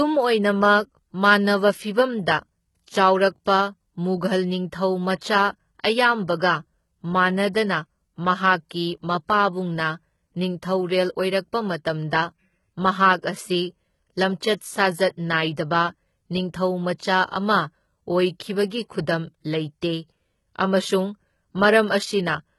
ꯑꯣꯏꯅꯃꯛ, ꯃꯥꯟꯅꯕ ꯐꯤꯚꯝꯗ ꯆꯥꯎꯔꯛꯄ ꯃꯨꯘꯜ ꯅꯤꯡꯊꯧ ꯃꯆꯥ ꯑꯌꯥꯝꯕꯒ ꯃꯥꯟꯅꯗꯅ ꯃꯍꯥꯛꯀꯤ ꯃꯄꯥꯕꯨꯡꯅ ꯅꯤꯡꯊꯧꯔꯦꯜ ꯑꯣꯏꯔꯛꯄ ꯃꯇꯝꯗ ꯃꯍꯥꯛ ꯑꯁꯤ ꯂꯝꯆꯠ ꯁꯥꯖꯠ ꯅꯥꯏꯗꯕ ꯅꯤꯡꯊꯧ ꯃꯆꯥ ꯑꯃ ꯑꯣꯏꯈꯤꯕꯒꯤ ꯈꯨꯗꯝ ꯂꯩꯇꯦ, ꯑꯃꯁꯨꯡ ꯃꯔꯝ ꯑꯁꯤꯅ